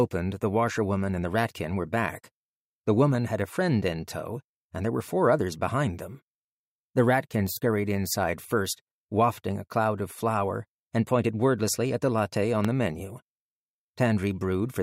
opened, the washerwoman and the ratkin were back. The woman had a friend in tow, and there were four others behind them. The ratkin scurried inside first, wafting a cloud of flour, and pointed wordlessly at the latte on the menu. Tandry brewed for